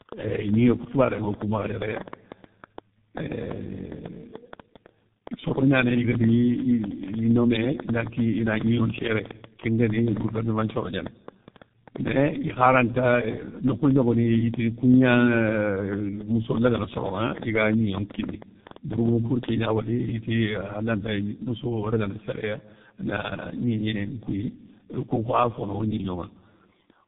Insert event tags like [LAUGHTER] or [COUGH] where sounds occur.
éuuuhh gnigno kou khi baré okou makha yéré, éeehh soro gnanéy igadi [HESITATION] i nomé nanti, ina gnignon ngéré, kén nguéni gouvernema nthioro gnane. Mé ikha ranta nokhouni yogoni intini kougna éuuh mousso lagana soronŋa, iga gnigno nkiniye, déb goumou kou ri kégna nŋwori, iti alanta mousso ragana séréya, na gnimé kouyi kou kokha fono gnignonŋa,